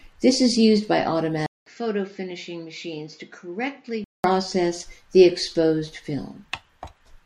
This is used by automatic photo-finishing machines to correctly process the exposed film.